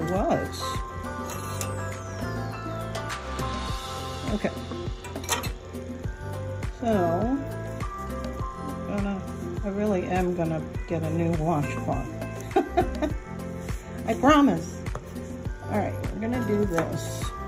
was. Okay. So, I really am gonna get a new washcloth. I promise. All right, we're gonna do this.